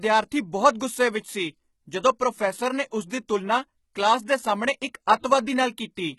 ਵਿਦਿਆਰਥੀ ਬਹੁਤ ਗੁੱਸੇ ਵਿੱਚ ਸੀ ਜਦੋਂ ਪ੍ਰੋਫੈਸਰ ਨੇ ਉਸ ਦੀ ਤੁਲਨਾ ਕਲਾਸ ਦੇ ਸਾਹਮਣੇ ਇੱਕ ਅੱਤਵਾਦੀ ਨਾਲ ਕੀਤੀ।